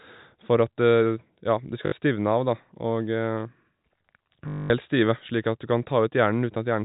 For at, ja, de skal stivne av, da, og helt stive, slik at du kan ta ut hjernen uten at hjernen